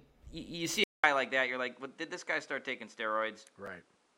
you, you see a guy like that you're like well, did this guy start taking steroids right